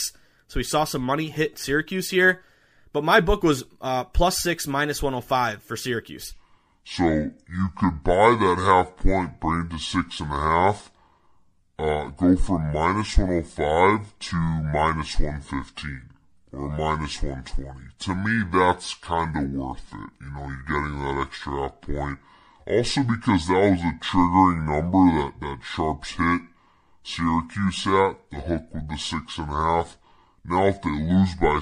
so we saw some money hit Syracuse here. But my book was uh, plus six minus 105 for Syracuse. So you could buy that half point, bring it to six and a half, uh, go from minus 105 to minus 115 or minus 120. To me, that's kind of worth it. You know, you're getting that extra half point. Also, because that was a triggering number that, that Sharps hit Syracuse at, the hook with the six and a half. Now, if they lose by